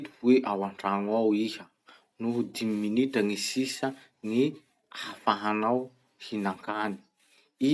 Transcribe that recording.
hoe ao antragno ao iha noho dimy minitra gny sisa gny ahafahanao mihinankany.